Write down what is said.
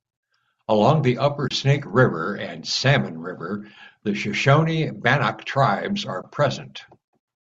Along the upper Snake River and Salmon River, the Shoshone Bannock tribes are present.